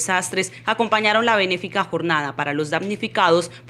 Desastres acompañaron la benéfica jornada para los damnificados